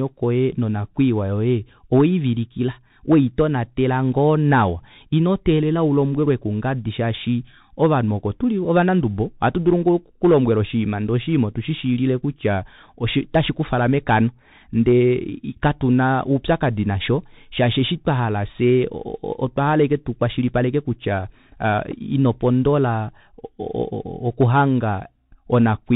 kwoye nonakwiiwa yoye oweivilikila weitonatela ngoo nawa ino teelela ulombwelwe kungadi shaashi ovanhu okotuli ovanandubo ohatu dulu ngoo okukulombwela oshiima ndee oshiima otushishilile kutya otashiku twala mekano ndee katuna oupyakadi nasho shaashi eshi twahala fyee o- o- o otwa hala ashike tukwa shilipaleke kutya inopondola okuhanga onakwiiwa